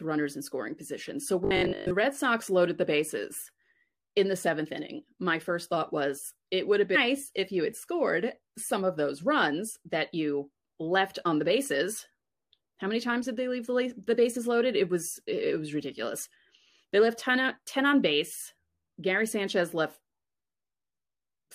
runners in scoring position. So when the Red Sox loaded the bases in the seventh inning, my first thought was it would have been nice if you had scored some of those runs that you left on the bases. How many times did they leave the, la- the bases loaded? It was it was ridiculous. They left 10 out 10 on base Gary Sanchez left